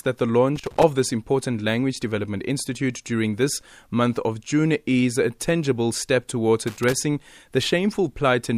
that the launch of this important language development institute during this month of June is a tangible step towards addressing the shameful plight and